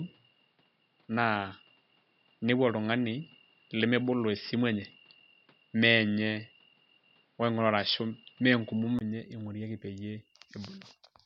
naa inepu oltungani lemebolo esimu enye, meenye oing'ura ashu ime enkomom enye eing'orieki peyie ebol.